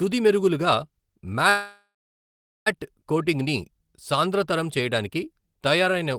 తుది మెరుగులుగా, మ్యాట్ కోటింగ్ని సాంద్రతరం చేయడానికి తయారైన